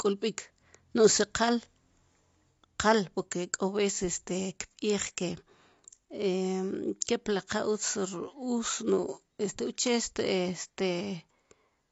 tk'ulb'ik nu siqal qal por que k'o veces kb'iij ke kepla qa utz r-uus nu'j uche' este este